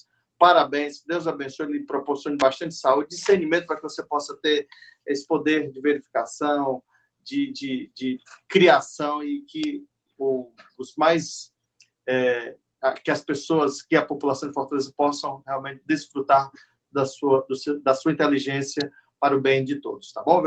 Parabéns, Deus abençoe, lhe proporcione bastante saúde, discernimento para que você possa ter esse poder de verificação, de, de, de criação e que o, os mais. É, que as pessoas, que a população de Fortaleza possam realmente desfrutar da sua, do, da sua inteligência para o bem de todos. Tá bom,